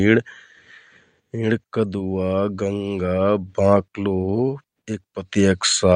कदुवा, गंगा, बाँकलो, एकपतियक साग,